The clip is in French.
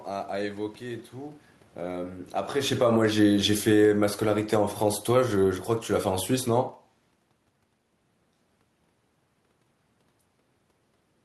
à, à évoquer et tout. Euh, après, je sais pas, moi j'ai j'ai fait ma scolarité en France. Toi, je, je crois que tu l'as fait en Suisse, non?